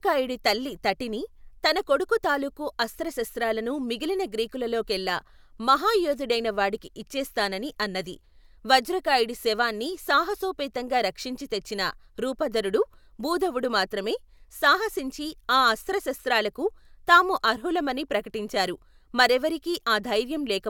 వజ్రకాయుడి తల్లి తటిని, తన కొడుకు తాలూకు అస్త్రశస్త్రాలను మిగిలిన గ్రీకులలో కెల్లా మహయోధుడైన వాడికి ఇచ్చేస్తా నని అన్నది వజ్రకాయుడి శవాన్ని సాహసోపేతంగా రక్షించి తెచ్చిన రూపధరుడు భూధవుడూ మాత్రమే సాహసించి ఆ అస్త్రశస్త్రాలకు తాము అర్హులమని ప్రకటించారు మరేవరికీ ఆ ధైర్యం